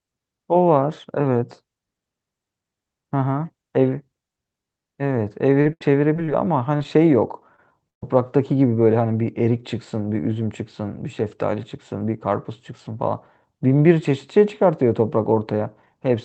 o var. Evet. Aha. Ev, evet. Evirip çevirebiliyor ama hani şey yok. Topraktaki gibi böyle hani bir erik çıksın, bir üzüm çıksın, bir şeftali çıksın, bir karpuz çıksın falan. Bin bir çeşit şey çıkartıyor toprak ortaya. Hepsi